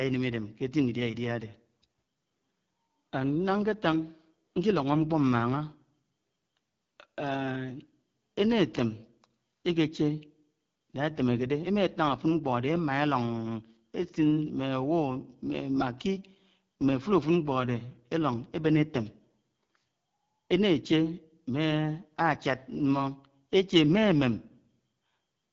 ineḿ idem ké étti ńlidá ké idia dé náhá nketán, ńké lọnhó nḱpo ḿmahà, énetém ékeche idahá ateméke-de, amatán afuk nkpo áde. ēma ēloń ésin ḿme ágwo, makki ḿmé afud afud ḿkpa ade ēloń ébené etém àne àche ḿme achád mmon, éche ḿme ḿon,